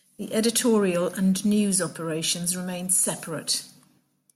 The editorial and news operations remained separate.